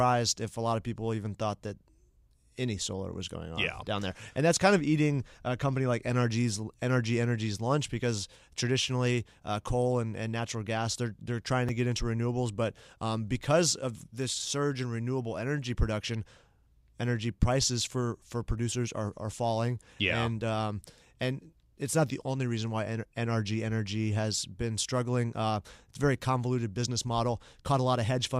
surprised if a lot of people even thought that any solar was going on yeah. down there, and that's kind of eating a company like NRG's Energy Energy's lunch because traditionally uh, coal and, and natural gas they're they're trying to get into renewables, but um, because of this surge in renewable energy production, energy prices for for producers are, are falling. Yeah. And um, and it's not the only reason why NRG Energy has been struggling. Uh, it's a very convoluted business model. Caught a lot of hedge funds